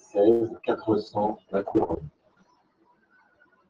seize, quatre cents, La Couronne